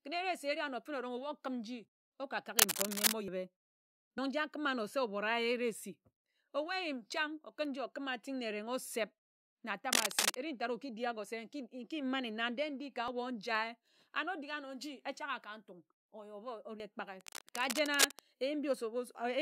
ken eresi ereh áno fene erong ebu okim nji oka kak ka ónyoe emo yebe. Nnon nji akima ano se obora eresi. owu oyim chan okun nji okim ati nna ereng oseb na atabasi eri ntad oki di āgo se nki yim ma ne nan de ndi ka ōbo njae. And odik ano nji ocha ga ka ntung óya oba ori ekpaghe ka jen a eyim